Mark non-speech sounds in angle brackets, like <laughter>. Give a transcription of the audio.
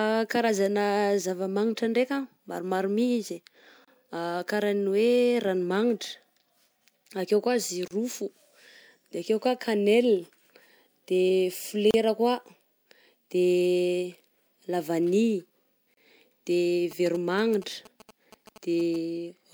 Karaza-zava-magnitra ndraika: maromaro mi isy e <hesitation> karaha ny hoe, rano magnitra, ake koa zirofo, ake koa kanela de flera koa, de la vanille, de vero magnitry, de